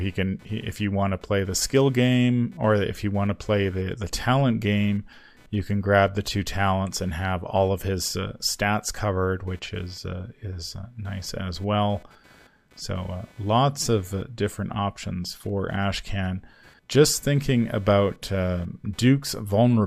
he can, he, if you want to play the skill game or if you want to play the the talent game, you can grab the two talents and have all of his uh, stats covered, which is uh, is uh, nice as well. So uh, lots of uh, different options for Ashcan. Just thinking about uh, Duke's